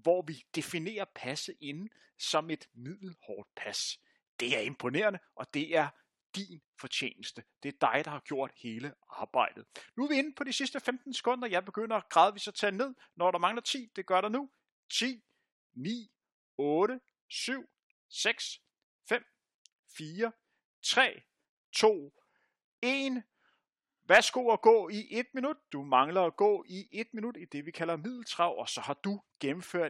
hvor vi definerer passet inden som et middelhårdt pas. Det er imponerende, og det er din fortjeneste. Det er dig, der har gjort hele arbejdet. Nu er vi inde på de sidste 15 sekunder. Jeg begynder gradvist at tage ned. Når der mangler 10, det gør der nu. 10, 9, 8, 7, 6, 5, 4, 3, 2, 1. Værsgo at gå i et minut. Du mangler at gå i et minut i det, vi kalder middeltrav, og så har du gennemført